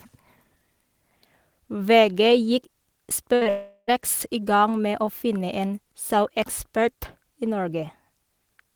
VG gikk sporenstreks i gang med å finne en sauekspert i Norge.